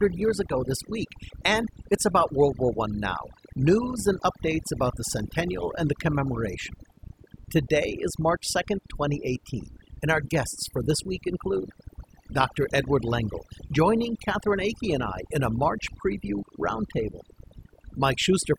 years ago this week, and it's about World War I now. News and updates about the centennial and the commemoration. Today is March 2nd, 2018, and our guests for this week include Dr. Edward Lengel, joining Catherine Akey and I in a March preview roundtable. Mike Schuster